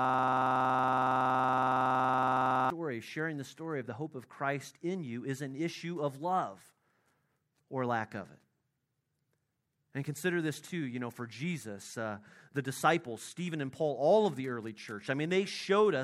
God story, sharing the story of the hope of Christ in you, is an issue of love or lack of it. And consider this too, you know, for Jesus, uh, the disciples, Stephen and Paul, all of the early church. I mean, they showed us